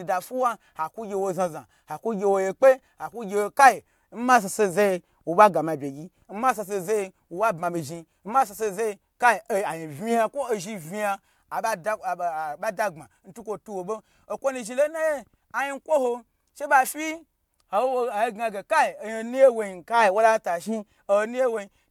da fiwa akugye wo zna zna haka gye woye kpe ha kugye kayi nma sase n zayeyi woba gwni abme gye, nma sase zayeyi wo ba bma mi zhni nma sase zo yi ayin vna kwo ozhn vna abada abadagbma ntukwo tu nwobo nkwonu zhni lo naye ayin kwo ho she ba fi awe ayi gna ge anuye woyin wola tashin onu ye won